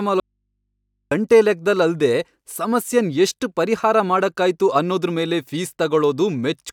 ಆಪ್ತಸಮಾಲೋಚಕ್ರು ಗಂಟೆ ಲೆಕ್ದಲ್ಲ್ ಅಲ್ದೇ ಸಮಸ್ಯೆನ್ ಎಷ್ಟ್ ಪರಿಹಾರ ಮಾಡಕ್ಕಾಯ್ತು ಅನ್ನೋದ್ರ್ ಮೇಲೆ ಫೀಸ್ ತಗೊಳೋದು